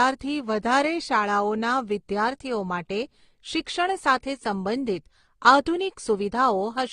હજારથી વધારે શાળાઓના વિદ્યાર્થીઓ માટે શિક્ષણ સાથે સંબંધિત આધુનિક સુવિધાઓ